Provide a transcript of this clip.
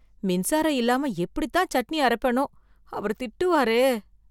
மின்சாரம் இல்லாம எப்படித்தான் சட்னி அரப்பேனோ, அவர் திட்டுவாரே.